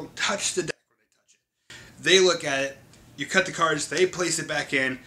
don't touch the deck when they touch it. They look at it. You cut the cards. They place it back in.